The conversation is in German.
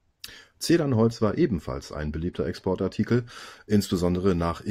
Zedernholz war ebenfalls ein beliebter Exportartikel, insbesondere nach